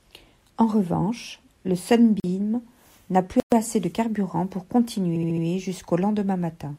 En revanche le Sunbeam n'a plus assez de carburant pour continuer jusqu'au lendemain matin.